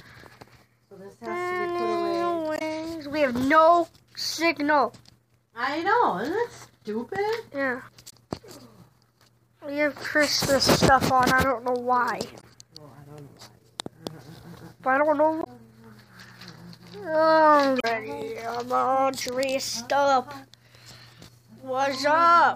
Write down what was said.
So this has to be put away. We have no signal. I know, isn't that stupid? Yeah. We have Christmas stuff on, I don't know why. Well, I don't know why. but I don't know Oh, I'm ready. I'm all dressed up. What's up?